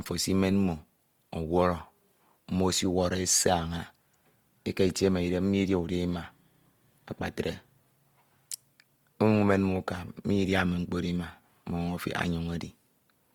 ofo esimen mmo ọwọrọ, mmo esiwọrọ esaña k'itie emi edide mmo idia udia ima akpatre, unyuñ umen mmo. Uka, mmo inyuñ idia mme mkpo oro ima, mmo afiak onyoñ edi.